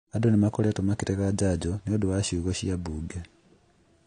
andu ni makoretwo makirega jajo ni undu wa ciungo cia mbunge